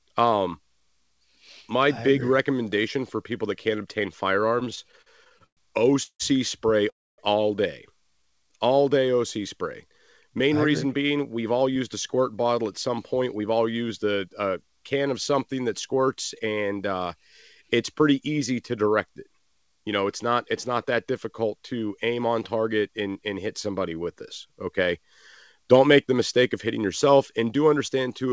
Um, my I big agree. recommendation for people that can't obtain firearms OC spray all day. All day OC spray. Main I reason agree. being, we've all used a squirt bottle at some point. We've all used a, a can of something that squirts, and uh, it's pretty easy to direct it you know it's not it's not that difficult to aim on target and and hit somebody with this okay don't make the mistake of hitting yourself and do understand too